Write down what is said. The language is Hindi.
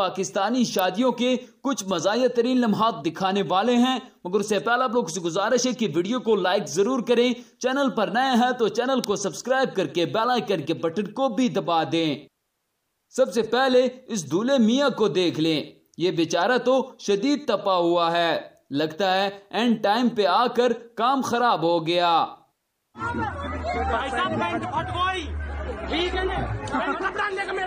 पाकिस्तानी शादियों के कुछ मज़ाया तरीन लम्हात दिखाने वाले हैं मगर उससे पहले आप लोग से गुजारिश है कि वीडियो को लाइक ज़रूर करें चैनल पर नया है तो चैनल को सब्सक्राइब करके बेल आइकन के बटन को भी दबा दें सबसे पहले इस दूल्हे मियाँ को देख लें ये बेचारा तो शदीद तपा हुआ है लगता है एंड टाइम पे आकर काम खराब हो गया ठीक है